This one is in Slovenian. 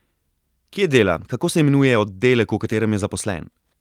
Kje dela, kako se imenuje oddelek, v katerem je zaposlen?